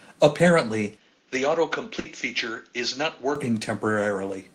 Apparently, the autocomplete feature is not working temporarily.